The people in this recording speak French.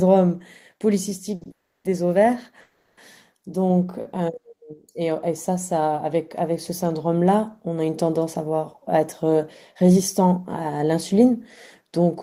syndrome polycystique des ovaires. Donc, euh, et, et ça, ça, avec, avec ce syndrome-là, on a une tendance à, avoir, à être euh, résistant à l'insuline. Donc,